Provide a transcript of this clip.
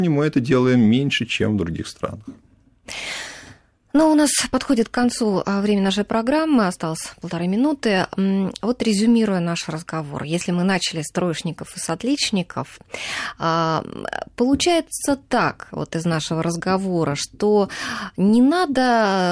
мы это делаем меньше, чем в других странах. Ну у нас подходит к концу а, время нашей программы, осталось полторы минуты. Вот резюмируя наш разговор, если мы начали с троечников и с отличников, а, получается так вот из нашего разговора, что не надо